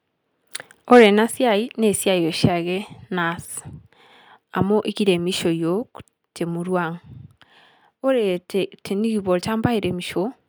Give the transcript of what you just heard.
Ore ena siai naa esiai oshiake naas, amuu ekiremisho yiook temurua ang , ore tenikipuo olchamba airemesho